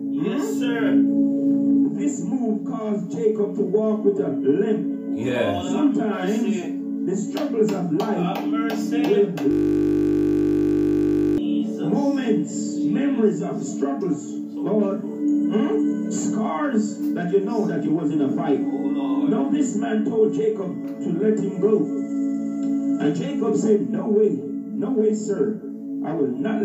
Yes, sir. This move caused Jacob to walk with a limp. Yeah. Oh, Sometimes the struggles of life will Jesus. moments, memories of struggles, Lord. Hmm? Scars that you know that you was in a fight. Oh, now this man told Jacob to let him go. And Jacob said, no way, no way, sir. I will not